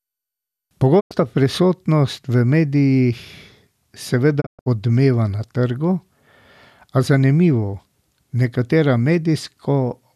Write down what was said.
Pogosta prisotnost v medijih seveda odmeva na trgu, a, zanimivo, nekatera medijsko